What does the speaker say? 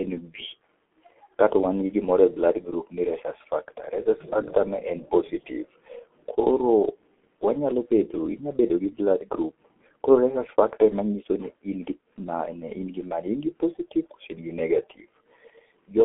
en B ka to wan gi gimoro e blood group ni Rhesus factor rhesus factor ne en positive koro wanyalo bedo, inyalo bedo gi blood group koro rhesus factor ema ng'iso ni in gi mane in gi positive koso negative. jo